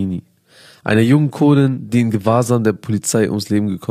Amini, einer jungen Kurdin, die in Gewahrsam der Polizei ums Leben gekommen